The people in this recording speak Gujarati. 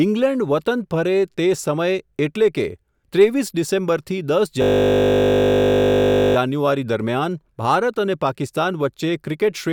ઈંગ્લેન્ડ વતન પરત ફરે, તે સમય એટલે કે, ત્રેવીસ ડિસેમ્બરથી દસ જાન્યુવારી દરમિયાન, ભારત અને પાકિસ્તાન વચ્ચે, ક્રિકેટ